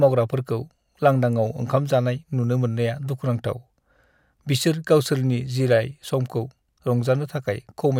मावग्राफोरखौ लांदाङाव ओंखाम जानाय नुनो मोननाया दुखुनांथाव। बिसोर गावसोरनि जिराय-समखौ रंजानो थाखाय